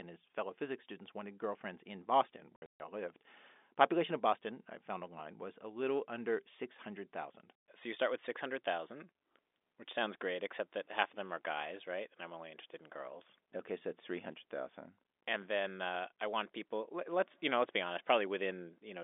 and his fellow physics students wanted girlfriends in Boston, where they all lived. Population of Boston, I found online, was a little under 600,000. So you start with 600,000, which sounds great, except that half of them are guys, right? And I'm only interested in girls. Okay, so that's 300,000. And then uh, I want people, let's, you know, let's be honest, probably within, you know,